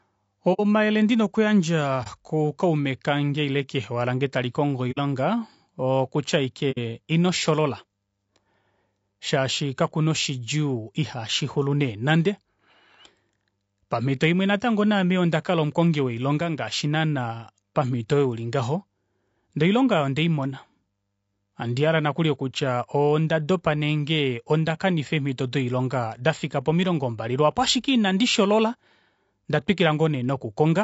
Omayele ndina okuyandja kukaume kange ile kehewa lange tali kongo oilonga, oo okutya ashike ino sholola, shaashi kakuna shidjuu ihashixulu neenande pamito imwe naame yoo ondakala omukongi woilonga ngaashi naana pamito oyo ulingaho ndee oilonga aayo ondeimona handi hale nokuli okutya ondadopa nenge onda kanifa eemito doilonga dafika po milongo mbali lwaapo ashike ina ndisholola onda twikila ngoo nee nokukonga